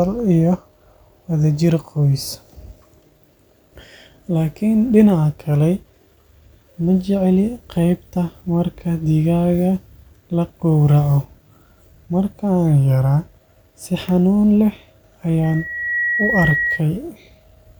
iyo wadajir qoys. Laakiin dhinaca kale, ma jecli qaybta marka digaagga la gowraco. Markii aan yaraa, si xanuun leh ayaan u arkayay.